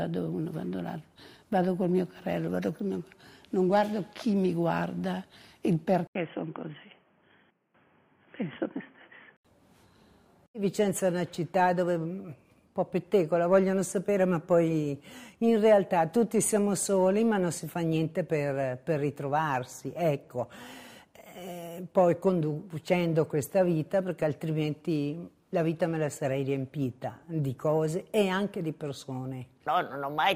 vado uno, vado l'altro, vado col mio carrello, vado col mio... non guardo chi mi guarda, il perché sono così. Penso a me stessa. Vicenza è una città dove un po' pettecola, vogliono sapere, ma poi in realtà tutti siamo soli, ma non si fa niente per, per ritrovarsi, ecco. Eh, poi conducendo questa vita, perché altrimenti la vita me la sarei riempita di cose e anche di persone. No, non ho mai